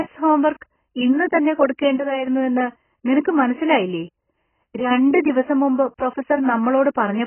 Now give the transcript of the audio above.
Maths homework ഇന്ന് തന്നെ കൊടുക്കുകേണ്ടതായിരുന്നു എന്ന് നിനക്ക് മനസ്സിലായില്ലേ? രണ്ട് ദിവസം മുമ്പ് പ്രൊഫസർ നമ്മളോട് പറഞ്ഞപ്പോൾ